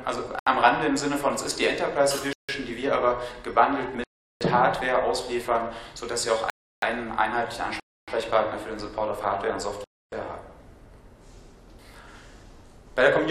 also am Rande im Sinne von, es ist die Enterprise Edition, die wir aber gebundelt mit Hardware ausliefern, sodass Sie auch einen einheitlichen Ansprechpartner für den Support auf Hardware und Software haben. Bei der